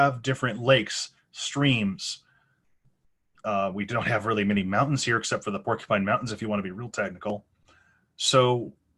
have different lakes streams uh, we don't have really many mountains here except for the porcupine mountains if you want to be real technical so